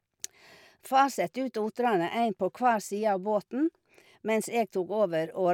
Far satte ut otrene, en på kvar side av båten, mens jeg tok over